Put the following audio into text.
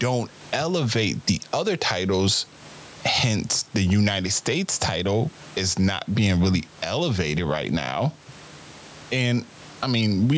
don't elevate the other titles. Hence, the United States title is not being really elevated right now. And I mean, we